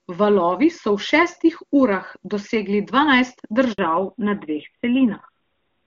Valovi so v šestih urah dosegli dvanajst držav na dveh celinah.